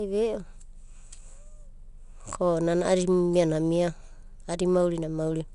ve'o ko nana a'adi miana amiava, a'adi, maurina a mauriva.